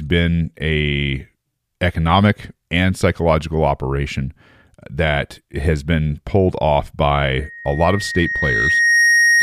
been a economic and psychological operation that has been pulled off by a lot of state players